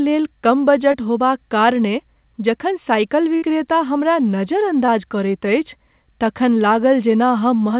लेल कम बजट होबाक कारणेँ जखन साइकिल विक्रेता हमरा नज़रअंदाज़ करैत अछि तखन लागल जेना हम